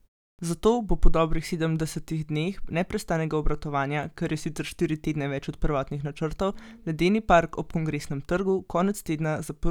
Zato bo po dobrih sedemdesetih dneh neprestanega obratovanja, kar je sicer štiri tedne več od prvotnih načrtov, ledeni park ob Kongresnem trgu konec tedna zaprl